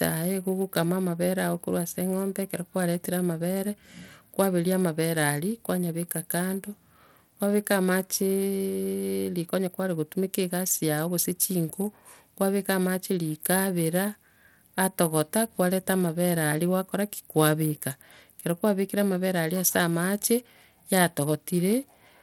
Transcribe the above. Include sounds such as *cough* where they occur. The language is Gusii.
echae nigo ogokama amabere ago korwa ase eng'ombe, ekero kwaretire amabere, kwaberia amabere aria, kwanyabeka kando, kwabeka amachee *hesitation* riko, onya kware gotumeka egasi yago gose chinko, kwabeka amache riko abera, atogota, kwareta ambere aria, kwakora ki? Kwabeka. Ekero kwabekire amabere aria ase amache, yatogotire,